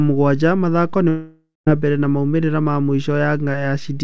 mũgwaja, Mathako mbere na maũmĩrĩra ma mũico Yanga nĩyacindire